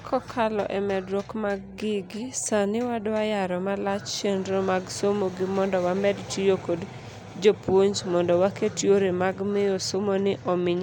Kokalo emedruok mag gigi, sani wadwa yaro malach chenro mag somogi mondo wamed tiyo kod jopuonj mondo waket yore mag miyo somoni omi